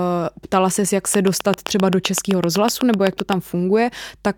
ptala se, jak se dostat třeba do českého rozhlasu, nebo jak to tam funguje, tak